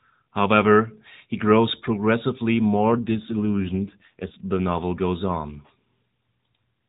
However, he grows progressively more disillusioned as the novel goes on.